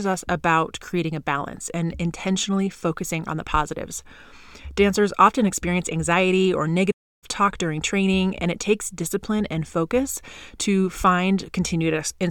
us about creating a balance and intentionally focusing on the positives. Dancers often experience anxiety or negative talk during training, and it takes discipline and focus to find continued